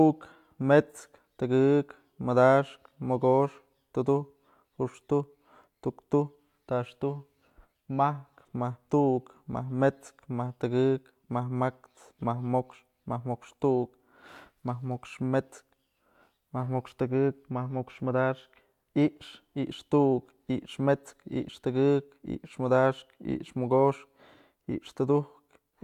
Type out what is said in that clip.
tu'uk, mets'kë, tëkëk, madaxkë, mokoxkë, tudujkë, juxtujkë, tuktujk, taxtujk, majkë, majk tu'uk, majk mets'kë, majk mets'kë tëkëk, majk ma'ax, majk mo'ox, majk mo'ox tu'uk, majk mo'ox mets'kë, majk mo'ox tëkëk, majk mo'ox madaxkë, i'ixë, i'ixë tu'uk, i'ixë mets'kë, i'ixë tëgëk, i'ixë madaxkë, i'ixë mokoxkë, i'ixë tudujkë,